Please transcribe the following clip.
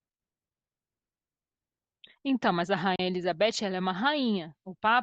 então, mas a Rainha Elizabeth, ela é uma rainha. O